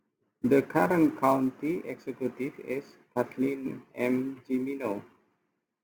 The current county executive is Kathleen M. Jimino.